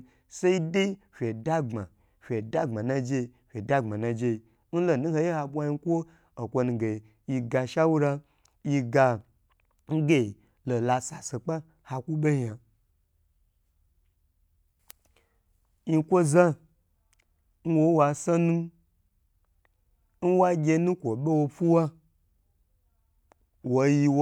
sai dai fe dagbma fa dagbma na jei fe dagbma najei nkwonu ge nho ge habwa yinkwo yi ga shaura yiga nge lola sase kpa ha ku bo yan yin kwo za nwo ye wa so nu nwagy onu kwo bo wa fuwa wo yiwa